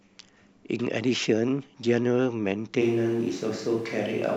in addition general maintenance is also carry out